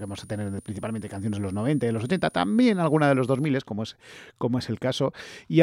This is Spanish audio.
que vamos a tener principalmente canciones de los 90, de los 80, también alguna de los 2000, como es, como es el caso. Y